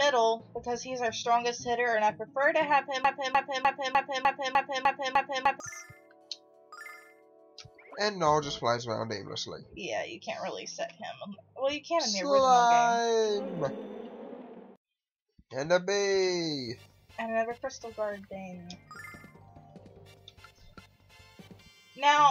middle because he's our strongest hitter, and I prefer to have him And Nall just flies around aimlessly. Yeah, you can't really set him. Well, you can in the Slime! original game. And a bee! And another crystal guard thing. Now,